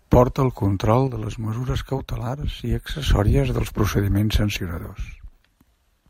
Porta el control de les mesures cautelars i accessòries dels procediments sancionadors.